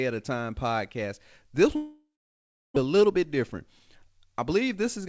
at a Time podcast. This a little bit different. I believe this is